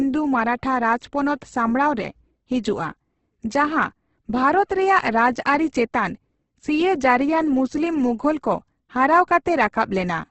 ᱦᱤᱱᱫᱩ ᱢᱚᱨᱟᱴᱷᱟ ᱨᱟᱡᱽᱯᱚᱱᱚᱛ ᱥᱟᱢᱵᱲᱟᱣ ᱨᱮ ᱦᱤᱡᱩᱜᱼᱟ, ᱡᱟᱦᱟᱸ ᱵᱷᱟᱨᱛ ᱨᱮᱭᱟᱜ ᱨᱟᱡᱽᱟᱹᱨᱤ ᱪᱮᱛᱟᱱ ᱥᱤᱭᱟᱹᱡᱟᱹᱨᱤᱭᱟᱱ ᱢᱩᱥᱞᱤᱢ ᱢᱩᱜᱷᱚᱞ ᱠᱚ ᱦᱟᱨᱟᱣ ᱠᱟᱛᱮ ᱨᱟᱠᱟᱵ ᱞᱮᱱᱟ ᱾